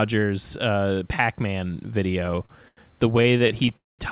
Rogers uh, Pac-Man video, the way that he